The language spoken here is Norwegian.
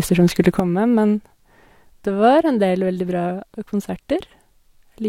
artister som skulle komme, men det var en del veldig bra konserter